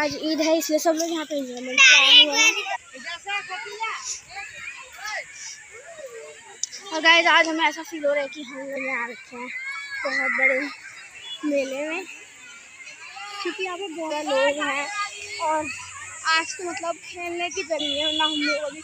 आज ईद है इसलिए सब लोग यहाँ पे इंजॉयमेंट कर रहे हैं और गाइज आज हमें ऐसा फील हो रहा है कि हम लोग में आ रखे हैं बहुत बड़े मेले में क्योंकि यहाँ पे बहुत ज़्यादा लोग हैं और आज तो मतलब खेलने की जगह नहीं है ना हम लोग अभी